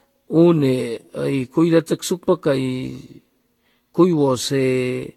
une hʉy cuidachʉcsucpa cay cuy wʉse